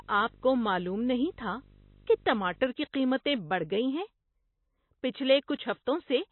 آپ کو معلوم نہیں تھا کہ ٹماٹر کی قیمتیں بڑھ گئی ہیں؟ پچھلے کچھ ہفتوں سے